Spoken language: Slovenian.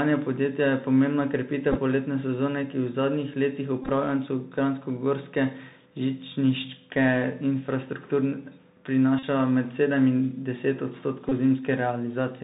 podjetja je pomembna krepitev poletne sezone, ki v zadnjih letih upravljavcu kranjskogorske žičniške infrastrukture prinaša med sedem in deset odstotkov zimske realizacije.